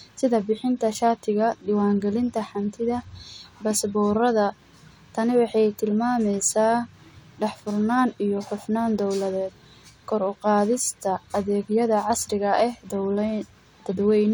,sida bixinta shaatiga ,diiwaan galinta hantida ,basaboorada ,tani waxeey tilmameysaa dhax furnaan iyo hufnaan dowladeed ,kor u qaadista adeeg yada casriga eh dowleyn..dad weynaha